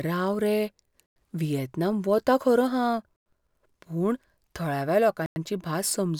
राव रे, व्हिएतनाम वतां खरों हांव, पूण थळाव्या लोकांची भास